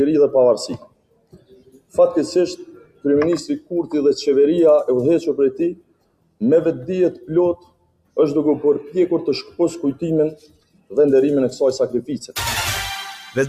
liri dhe pavarësi. Fatkesisht, Kryeministri Kurti dhe Qeveria e vëdheqër për e ti, me vetë djetë plot është duke përpjekur të shkëpos kujtimin dhe nderimin e kësaj sakrificët.